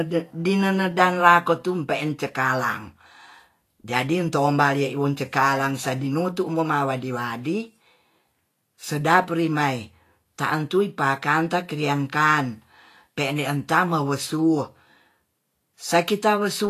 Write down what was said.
dinede denenedan laku tu pe'een cakalang jadi to bali woncekalang sadi nutu momawadi-wadi sedap limai tantui pakanta kriang kan pe'ne entah ma wesuh sakita